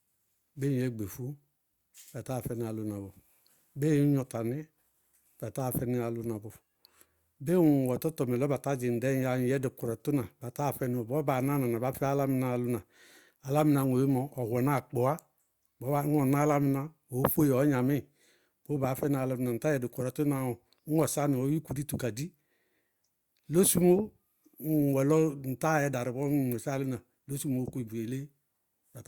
ñŋ ŋyɛ gbefú, ba táa fɛnɩ álʋna bɔɔ, bɩɩ ŋñ gnɔ tanɛ, batáa fɛnɩ álʋna bɔɔ, bɩɩ ŋwɛ tɔtɔmɛ lɔ batá dzɩŋ dɛɛ ŋŋyɛá bɔɔ, ŋyɛ dɩkɔrɛ tʋná, batáa fɛnɩ bɔɔ baa náa na na bá fɛ álámɩná álʋna, álámɩná ŋoyé mɔ ɔwɛná akpowá ñ ɔ ná álámɩná ɔɔ fóe ɩ ɔɔ gnamɩɩ. Bʋʋ baá fɛnɩ álʋna, ŋ tá yɛ dɩkɔrɛ tʋná bɔɔ, ñ ɔ sá nɩ ɔɔ yúku dito ka di. Losumó, ñŋ ŋwɛ lɔ ŋ táa yɛ darɩ bɔɔ ñŋ ŋ mɔsɩ álʋna losumóó kʋɩ bʋ yelé ba